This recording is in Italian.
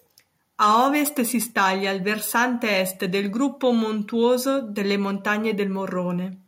A ovest si staglia il versante est del gruppo montuoso delle Montagne del Morrone.